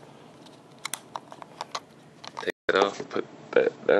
Take that off, put that